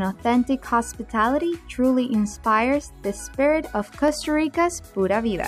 authentic hospitality truly inspires the spirit of Costa Rica's pura vida.